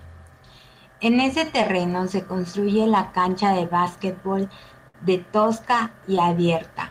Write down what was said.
En ese terreno se construye la cancha de básquetbol, de tosca y abierta.